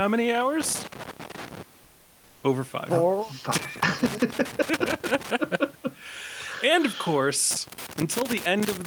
many hours? Over five. Four, five. and of course, until the end of the